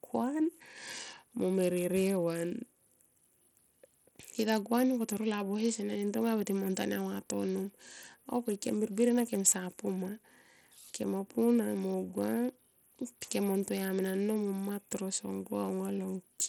kuan mo ririe van. Tita gua na mo kotoro labuhe sene nin ntoya pe timo ntanya vatono. O ko ikem birbir enama kemsa pu ma. Kemo puna keno ntoya min. Annou mo amma toro son gua long ngkin